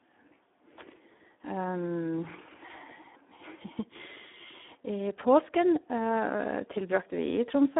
i Påsken tilbrakte vi i Tromsø.